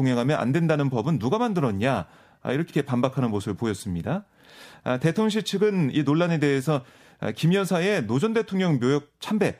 동행하면 안 된다는 법은 누가 만들었냐? 아, 이렇게 반박하는 모습을 보였습니다. 아, 대통령실 측은 이 논란에 대해서 김 여사의 노 전 대통령 묘역 참배